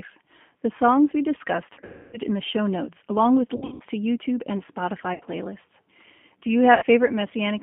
Life. The songs we discussed are listed in the show notes, along with links to YouTube and Spotify playlists. Do you have favorite Messianic